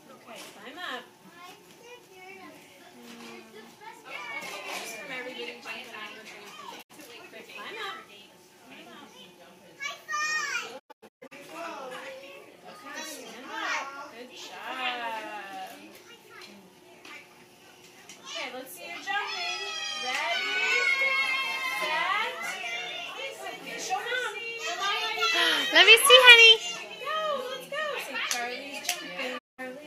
Let me see, honey. go, let's go. jumping,